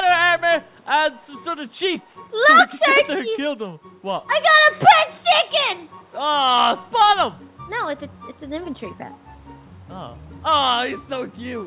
armor, and some sort of cheats. Look, so Sharky! Kill them. What? I got a pet chicken! Oh, ah, spot him! No, it's a it's an inventory pet. Oh. Oh, he's so cute.